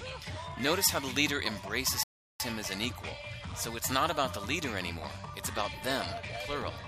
Notice how the leader embraces him as an equal. So it's not about the leader anymore, it's about them, plural.